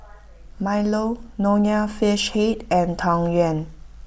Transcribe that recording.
Milo Nonya Fish Head and Tang Yuen